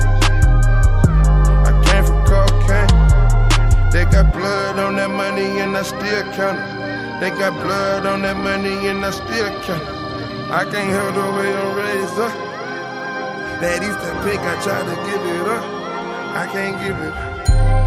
They got blood on that money and I still count. I can't help the way I'm raised up. That Easter pick, I try to give it up. I can't give it up.